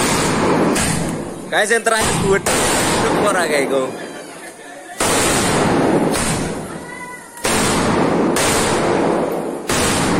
Guys yang terakhir buat aja kayak gue.